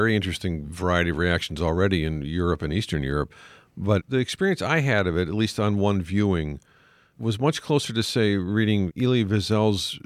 interesting variety of reactions already in Europe and Eastern Europe. But the experience I had of it, at least on one viewing, was much closer to, say, reading Elie Wiesel's